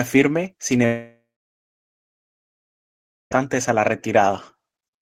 firme, sin asaltantes a la retirada.